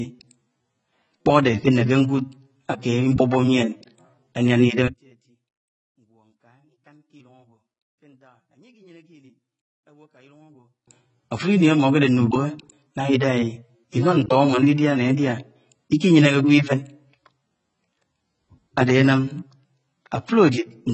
mkpò áde ké néké ṉkúdi ákáli nbọbo̱ mieṉ álian kè idém etiéti ngwo ṇká nkáṉ kéilúng ágwo, kè nták? ánye ikiyénéke iṉi áwo ka ilúng ágwo áfúli ìni ámmo ákéde nnúbebe na Ida iñò not ammo nlidiá ná ádiá ikiyénéké ágwo ifén ádé ánám